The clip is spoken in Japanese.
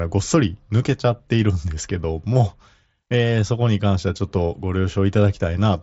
らごっそり抜けちゃっているんですけども、えー、そこに関してはちょっとご了承いただきたいな